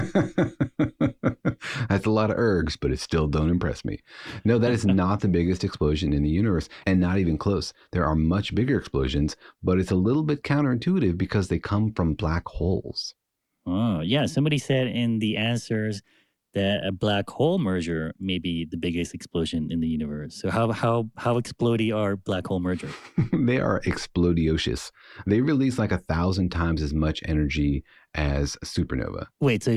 That's a lot of ergs, but it still don't impress me. No, that is not the biggest explosion in the universe and not even close. There are much bigger explosions, but it's a little bit counterintuitive because they come from black holes. Oh, yeah. Somebody said in the answers that a black hole merger may be the biggest explosion in the universe. So how how how explody are black hole mergers? they are explodiocious. They release like a thousand times as much energy as supernova. Wait, so if